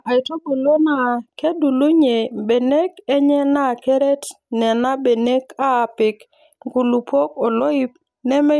aitubulu naa kedulunye mbenek enye naa keret Nena benek aapik nkulupuok oloip